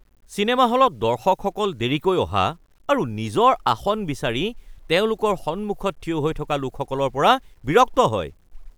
cinema হলত দৰ্শকসকল দেৰিকৈ অহা আৰু নিজৰ আসন বিচাৰি তেওঁলোকৰ সন্মুখত থিয় হৈ থকা লোকসকলৰ পৰা বিৰক্ত হয়৷